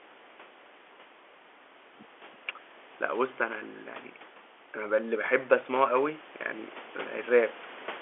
لا بص انا ال- يعني انا ب- اللي بحب اسمعه قوي يعني الراب